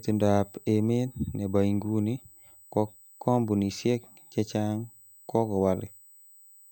itondab emet nebo inguni, ko kompunisiek chechang kokowal